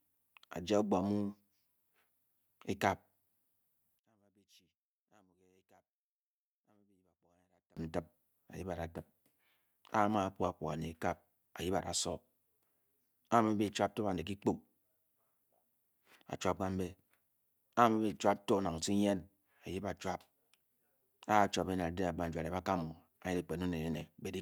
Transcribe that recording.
a Jia ogba muu ékǎb, a muu a ba-ech, a muu ge ekab. a muu a baa yib akuga anyi a da tib n tib, a-yib a datib, âa-muu ǎa-puo akpugâ nè ekab a-yib a-daa so, â muu a be ba-chuab kambe, aa-muu a be chuab a-chuap énè adri a banjuare ba-kam o, anyi dikpen oned ene bo̱t, ki